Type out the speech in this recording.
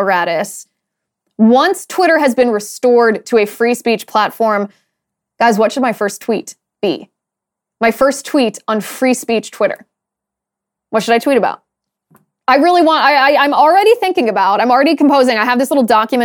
apparatus, once Twitter has been restored to a free speech platform, guys, what should my first tweet be? My first tweet on free speech Twitter. What should I tweet about? I really want, I, I, am already thinking about, I'm already composing. I have this little document